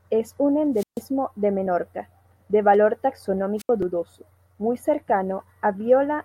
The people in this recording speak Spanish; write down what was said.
Es un endemismo de Menorca, de valor taxonómico dudoso, muy cercano a "Viola